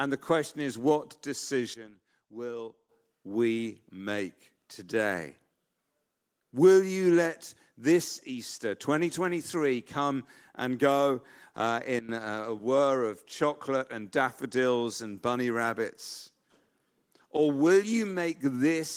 And the question is what decision will we make today? Will you let this Easter 2023 come and go uh, in a whir of chocolate and daffodils and bunny rabbits? Or will you make this